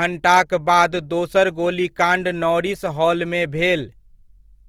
घण्टाक बाद दोसर गोलीकाण्ड नॉरिस हॉलमे भेल।